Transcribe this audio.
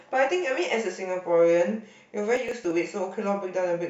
but I think I mean as a Singaporean we are very used to it so okay lor break down then break